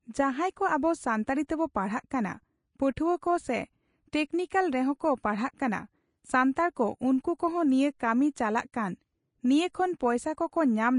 ᱡᱟᱦᱟᱸᱭ ᱠᱚ ᱟᱵᱚ ᱥᱟᱱᱛᱟᱲᱤ ᱛᱮᱵᱚ ᱯᱟᱲᱦᱟᱜ ᱠᱟᱱᱟ ᱯᱟᱹᱴᱷᱣᱟᱹ ᱠᱚ ᱥᱮ ᱴᱮᱠᱱᱤᱠᱮᱞ ᱨᱮᱦᱚᱸᱠᱚ ᱯᱟᱧᱦᱟᱜ ᱠᱟᱱᱟ ᱥᱟᱱᱛᱟᱲ ᱠᱚ ᱩᱱᱠᱩ ᱠᱚᱦᱚᱸ ᱱᱤᱭᱟᱹ ᱠᱟᱹᱢᱤ ᱪᱟᱞᱟᱜ ᱠᱟᱱ, ᱱᱤᱭᱟᱹ ᱠᱷᱚᱱ ᱯᱚᱭᱥᱟ ᱠᱚᱠᱚ ᱧᱟᱢ